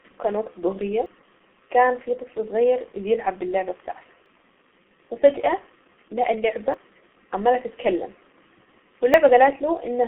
كان وقت الضهرية كان في طفل صغير بيلعب باللعبة بتاعته وفجأة لقى اللعبة عماله تتكلم واللعبة قالتله